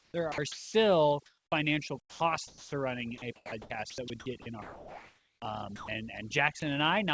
there are still financial costs to running a podcast that would get in our way. Um, and and Jackson and I,